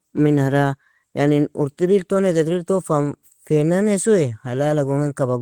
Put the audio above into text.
minara? Yani in urtiril ton egedril ton fam_ feanane suuie halala gon gen, kaba